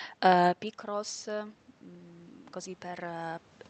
eh, Picross, mh, così per, eh,